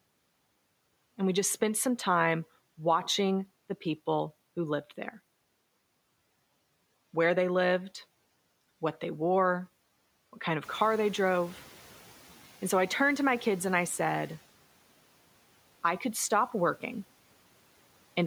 And we just spent some time watching the people who lived there. Where they lived, what they wore, what kind of car they drove. And so I turned to my kids and I said, I could stop working and